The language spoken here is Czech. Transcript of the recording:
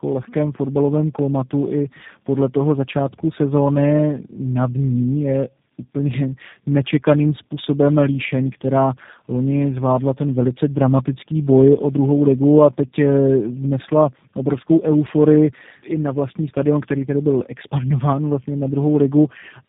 lehkém fotbalovém komatu i podle toho začátku sezóny nad ní je úplně nečekaným způsobem Líšeň, která loni zvládla ten velice dramatický boj o druhou ligu a teď eh, vnesla obrovskou euforii i na vlastní stadion, který tedy byl expandován vlastně na druhou ligu